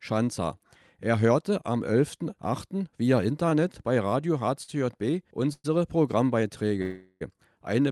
Schanzer. Er hörte am 11.08. via Internet bei Radio HCJB unsere Programmbeiträge. Eine